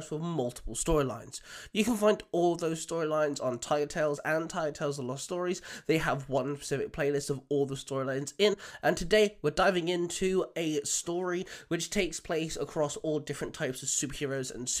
with multiple storylines. You can find all those storylines on Tiger Tales and Tiger Tales of Lost Stories. They have one specific playlist of all the storylines in, and today we're diving into a story which takes place across all different types of superheroes and